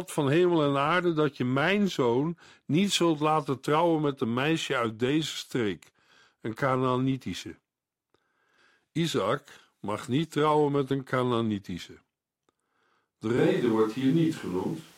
van hemel en aarde, dat je mijn zoon niet zult laten trouwen met een meisje uit deze streek, een Canaanitische. Isaac mag niet trouwen met een Canaanitische. De reden wordt hier niet genoemd,